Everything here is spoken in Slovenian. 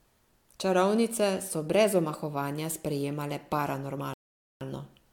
Čarovnice so brez omahovanja sprejemale paranormalno.